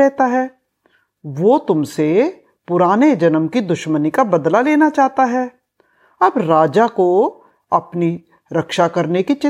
रहता है वो तुमसे पुराने जन्म की दुश्मनी का बदला लेना चाहता है अब राजा को अपनी रक्षा करने की